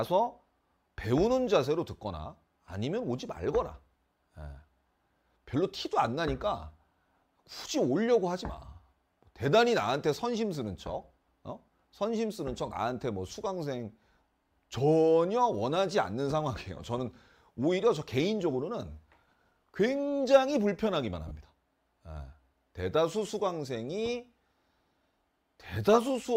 와서 배우는 자세로 듣거나 아니면 오지 말거나 예. 별로 티도 안 나니까 굳이 오려고 하지 마. 대단히 나한테 선심 쓰는 척, 어? 선심 쓰는 척 나한테 뭐 수강생 전혀 원하지 않는 상황이에요. 저는 오히려 저 개인적으로는 굉장히 불편하기만 합니다. 아, 대다수 수강생이 대다수